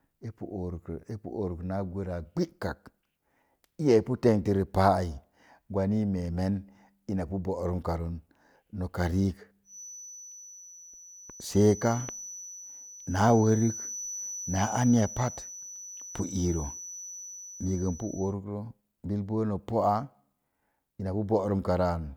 e pi orik rə epi orik rə na gwara a gbəkak iya pi tente rə paa ai i mee sə i pi orik rə bil boo na pə a ina pi bozum ka rə n